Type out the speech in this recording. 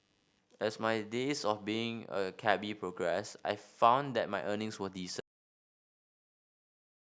as my days of being a cabby progressed I found that my earnings were decent